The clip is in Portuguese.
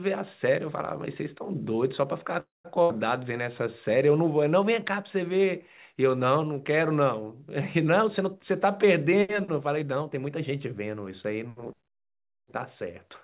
ver a série. Eu falava, mas vocês estão doidos só pra ficar acordado vendo essa série. Eu não vou, não, vem cá pra você ver. E eu, não, não quero, não. E não, você não, você tá perdendo. Eu falei, não, tem muita gente vendo, isso aí não tá certo.